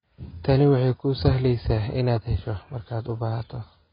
Tani waxay kuu sahlaysaa inaad hesho markaad u baahato.